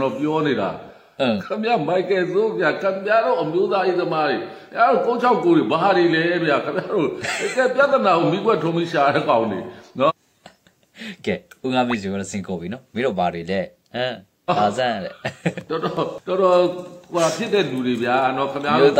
တော်ပြောနေတာခမရမိုက်ကယ်ဆိုဗျာခမရတို့အမျိုးသားရေးသမားတွေအဲ့ကို၆ကိုတွေဘာတွေလဲဗျာခမရတို့ကဲပြဿနာကိုမိကွက်ထုံးပြီးရှာတဲ့ကောင်တွေနော်ကဲဦးငါမေးစီကတော့စင်ကုန်ပြီနော်မင်းတို့ဘာတွေလဲအမ်ဘာစမ်းလဲတော်တော်တော်တော်ဟိုဖြစ်တဲ့လူတွေဗျာနော်ခမရတို့တ